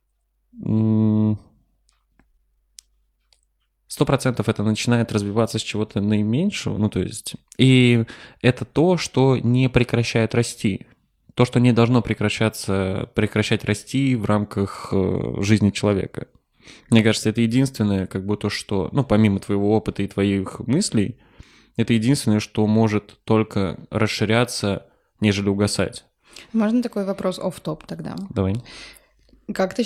сто процентов это начинает развиваться с чего-то наименьшего, ну то есть, и это то, что не прекращает расти, то, что не должно прекращаться, прекращать расти в рамках э, жизни человека. Мне кажется, это единственное, как бы то, что, ну помимо твоего опыта и твоих мыслей, это единственное, что может только расширяться, нежели угасать. Можно такой вопрос оф топ тогда? Давай. Как ты